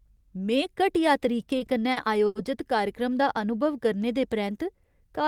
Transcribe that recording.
में घटिया तरीके कन्नै आयोजत कार्यक्रम दा अनुभव करने दे परैंत्त